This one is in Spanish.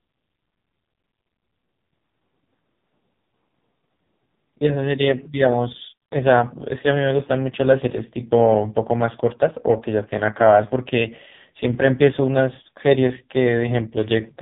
Y esa serie, digamos, esa, es que a mí me gustan mucho las series tipo un poco más cortas o que ya estén acabadas porque siempre empiezo unas series que, de ejemplo, llego que